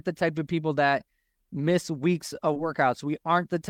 the type of people that miss weeks of workouts. We aren't the